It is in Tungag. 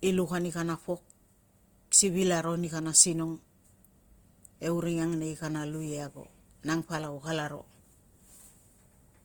i luk ani kana pok si vil aro ani kana sinong e uring ang nei kana lu ipo ago. Nang palau kalaro!